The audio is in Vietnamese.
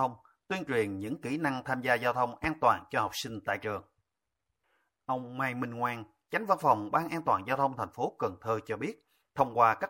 thông tuyên truyền những kỹ năng tham gia giao thông an toàn cho học sinh tại trường. Ông Mai Minh Ngoan, Chánh Văn phòng Ban An toàn Giao thông thành phố Cần Thơ cho biết, thông qua các